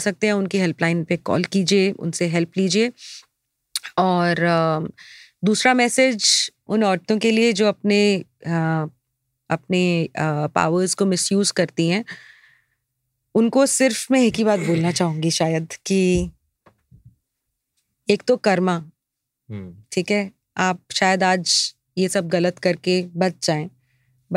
सकते हैं उनकी हेल्पलाइन पर कॉल कीजिए उनसे हेल्प लीजिए और दूसरा मैसेज उन औरतों के लिए जो अपने अपने पावर्स को मिसयूज करती हैं उनको सिर्फ मैं एक ही बात बोलना चाहूंगी शायद कि एक तो कर्मा हम्म। ठीक है आप शायद आज ये सब गलत करके बच जाएं